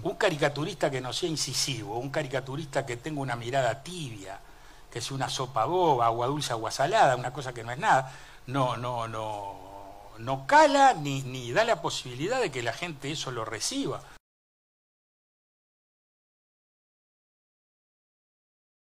caricaturista que no sea incisivo, un caricaturista que tenga una mirada tibia, que sea una sopa boba, agua dulce, agua salada, una cosa que no es nada, no, no, no, cala ni da la posibilidad de que la gente eso lo reciba.